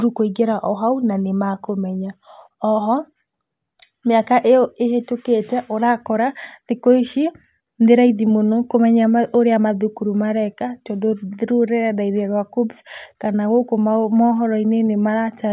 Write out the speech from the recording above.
through kũingĩra o hau nanĩmekũmenya, oho, mĩaka ĩyo ĩhetũkĩte ũrakora, thikũ ici, nĩ raithi mũno kũmenya ũrĩa mathukuru mareka, tondũ through rũrenda-inĩ rwa KUCCPS kana gũkũ ama mohoro-inĩ nĩmaratarĩria